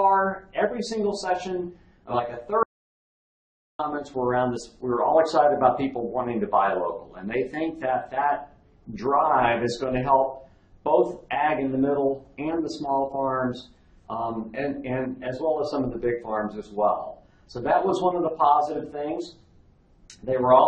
far, every single session, like a third comments were around this. We were all excited about people wanting to buy local. And they think that that drive is going to help both ag in the middle and the small farms, um, and, and as well as some of the big farms as well. So that was one of the positive things. They were also